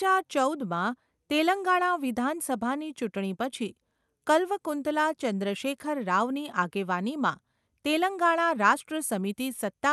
હજાર ચૌદમાં તેલંગાણા વિધાનસભાની ચૂંટણી પછી કલ્વકુંતલા ચંદ્રશેખર રાવની આગેવાનીમાં તેલંગાણા રાષ્ટ્ર સમિતિ સત્તામાં